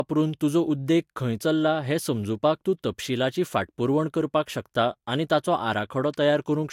वापरून, तुजो उद्देग खंय चल्ला हें समजुपाक तूं तपशीलाची फाटपुरवण करपाक शकता आनी ताचो आराखडो तयार करूंक